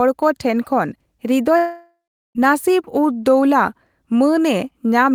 ᱠᱚ ᱴᱷᱮᱱᱠᱷᱚᱱ ᱨᱤᱫᱚᱭ 'ᱱᱟᱥᱤᱵᱼᱩᱫᱽᱼᱫᱳᱭᱞᱟ, ᱢᱟᱹᱱ ᱮ ᱧᱟᱢ